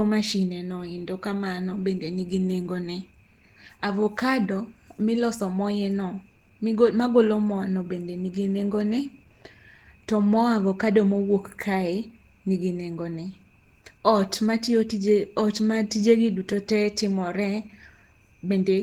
mashine noendo kamano bende nigi nengo ne. Avokado miloso moye no, magolo mo no bende nigi nengo ne. To mo avokado mowuok kae nigi nengo ne. Ot matiyo tije ot ma tije gi duto te timore bende